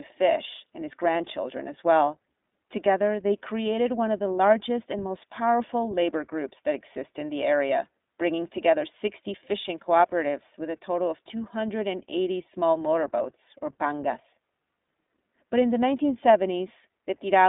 fish and his grandchildren as well. Together, they created one of the largest and most powerful labor groups that exist in the area, bringing together 60 fishing cooperatives with a total of 280 small motorboats, or pangas. But in the 1970s, the Tirados'